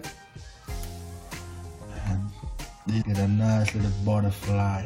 And there Get a nice little butterfly.